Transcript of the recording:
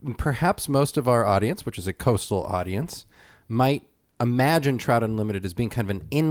perhaps most of our audience, which is a coastal audience, might imagine Trout Unlimited as being kind of an